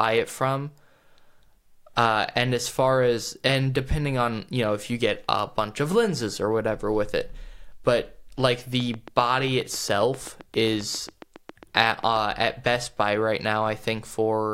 it from. Uh, and as far as and depending on you know if you get a bunch of lenses or whatever with it, but like the body itself is at uh, at Best Buy right now. I think for